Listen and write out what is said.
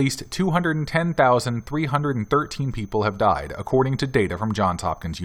least 210,313 people have died, according to data from Johns Hopkins